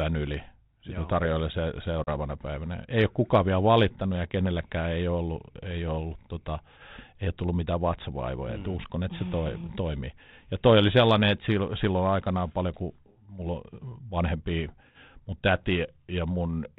yön yli. Sitten tarjoilen se, seuraavana päivänä. Ei ole kukaan vielä valittanut ja kenelläkään ei ole ollut, ei ole ollut, tota, ei ole tullut mitään vatsavaivoja. Mm. Et uskon, että se toi, mm. toimii. Ja toi oli sellainen, että silloin aikanaan paljon, kun mulla vanhempi. vanhempia mun täti ja mun